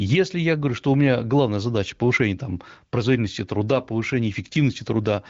Если я говорю, что у меня главная задача повышение там, производительности труда, повышение эффективности труда,